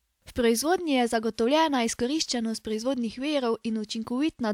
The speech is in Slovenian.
V proizvodnji je zagotovljena izkoriščenost proizvodnih virov in učinkovit